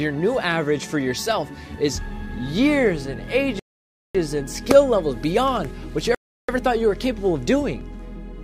Your new average for yourself is years and ages and skill levels beyond what you ever thought you were capable of doing.